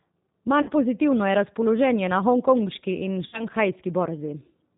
Manj pozitivno je razpoloženje na hongkonški in šanghajski borzi.